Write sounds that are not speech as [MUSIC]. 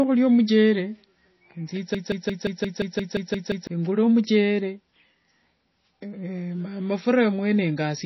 khulia muchere, thithanga engule muchere, [HESITATION] mafura mwene ngasinzia